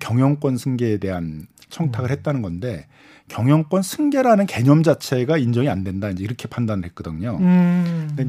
경영권 승계에 대한 청탁을 음. 했다는 건데 경영권 승계라는 개념 자체가 인정이 안 된다 이제 이렇게 판단을 했거든요. 음. 근데